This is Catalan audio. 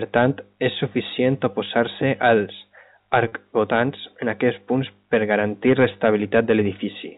tant, és suficient oposar-se als arcbotants en aquests punts per garantir l'estabilitat de l'edifici.